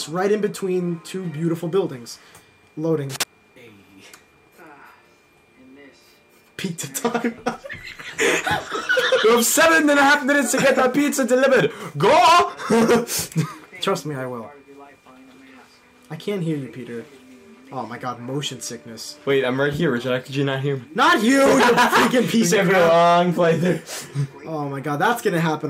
right in between two beautiful buildings. Loading. Ah, pizza time. you have seven and a half minutes to get that pizza delivered. Go! Trust me, I will. I can't hear you, Peter. Oh my god, motion sickness. Wait, I'm right here, Richard. Could you not hear me? Not you, you freaking piece of crap. long playthrough. Oh my god, that's gonna happen